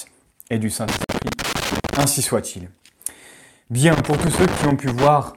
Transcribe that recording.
et du Saint-Esprit, ainsi soit-il. Bien, pour tous ceux qui ont pu voir